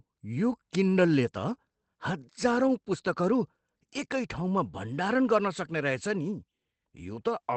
यो किन्डलले त हजारौँ पुस्तकहरू एकै ठाउँमा भण्डारण गर्न सक्ने रहेछ नि। यो त